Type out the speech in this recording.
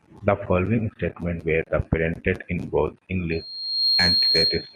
The following statements were printed in both English and traditional